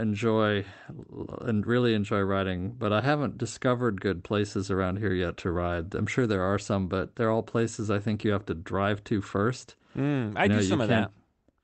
enjoy and really enjoy riding, but I haven't discovered good places around here yet to ride. I'm sure there are some, but they're all places I think you have to drive to first. Mm, I you know, do some of that.